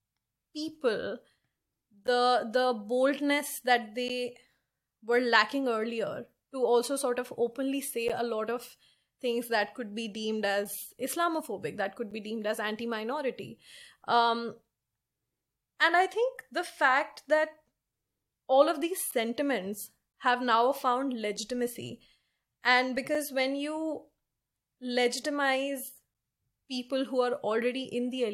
people the the boldness that they were lacking earlier to also sort of openly say a lot of things that could be deemed as Islamophobic, that could be deemed as anti minority. Um, and I think the fact that all of these sentiments have now found legitimacy, and because when you legitimize people who are already in the